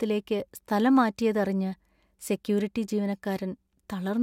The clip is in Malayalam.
സ്ഥലംമാറ്റിയതറിഞ്ഞ് സെക്യൂരിറ്റി ജീവനക്കാരൻ തളര്‍ന്നുപോയി.